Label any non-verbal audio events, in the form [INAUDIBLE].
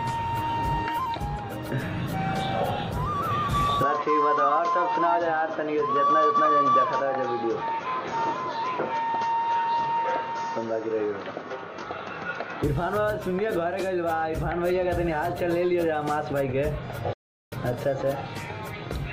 [LAUGHS] ठीक बात तो और सब सुना सुनाओ यार तनिक जितना जितना देखा था वीडियो इरफान भाई सुनिए घर गए इरफान भैया का हाल चल ले लिया जा मास भाई के अच्छा से